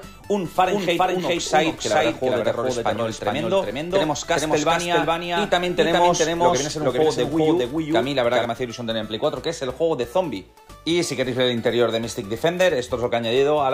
Un Fahrenheit, un Oxide, que la verdad es un juego de terror español tremendo. Tenemos Castlevania y también tenemos lo que viene a ser un juego de Wii U, que a mí la verdad que me hace ilusión tener en Play 4, que es el juego de zombie. Y si queréis ver el interior de Mystic Defender, esto es lo que he añadido a la